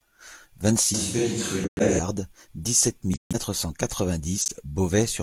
vingt-six petite Rue de la Garde, dix-sept mille quatre cent quatre-vingt-dix Beauvais-sur-Matha